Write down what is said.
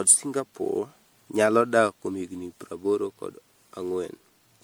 Singapore nyalo dak kuom higni 84.